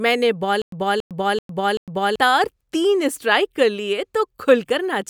میں نے بولنگ لگاتار تین اسٹرائیک کر لیے تو کھل کر ناچا۔